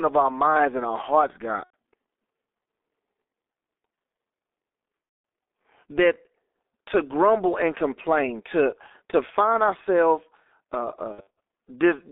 of our minds and our hearts, God. that to grumble and complain, to to find ourselves uh, uh, this